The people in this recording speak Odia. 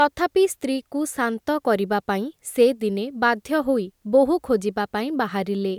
ତଥାପି ସ୍ତ୍ରୀକୁ ଶାନ୍ତ କରିବାପାଇଁ, ସେ ଦିନେ ବାଧ୍ୟ ହୋଇ ବୋହୂ ଖୋଜିବା ପାଇଁ ବାହାରିଲେ ।